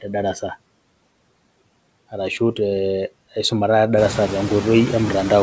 te darasa arashu tee aisuma taata te darasa te nkoitoi e mtandao